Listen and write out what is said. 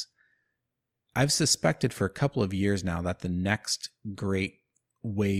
I've suspected for a couple of years now that the next great wave